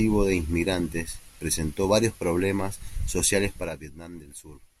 de inmigrantes presentó varios problemas sociales para Vietnam del Sur.